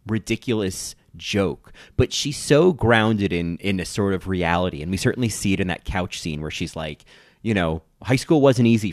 ridiculous joke but she's so grounded in in a sort of reality and we certainly see it in that couch scene where she's like you know high school wasn't easy